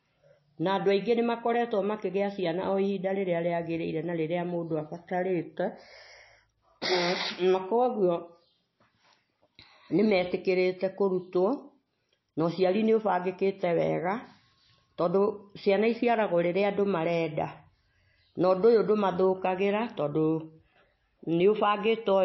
na andũ aĩngĩ nĩmakoretwo makĩgĩa ciana ihĩnda rĩrĩa rĩagĩrĩire na rĩrĩa mũndũ abatarĩte na kũogũo nĩmetĩkĩrĩte kũrũtwo na ũciarĩ nĩ ũbangĩkĩte wega tondũ ciana ĩciaragwo rĩrĩa andũ marenda na ũndũ ũyũ ndũmathũkagĩra tondũ nĩ ũbangĩtwo